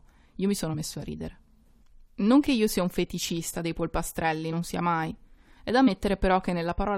Io mi sono messo a ridere. Non che io sia un feticista dei polpastrelli, non sia mai. È da ammettere però che nella parola